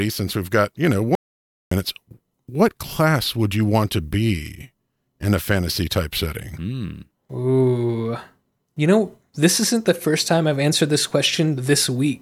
since we've got, you know, one minutes, what class would you want to be in a fantasy type setting? Mm. Ooh. You know, this isn't the first time I've answered this question this week,